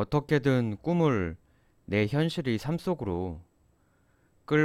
어떻게든 꿈을 내 현실이 삶 속으로